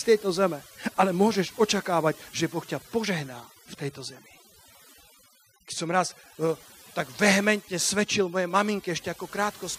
tejto zeme, ale môžeš očakávať, že Boh ťa požehná v tejto zemi. Keď som raz uh, tak vehementne svedčil mojej maminke, ešte ako krátko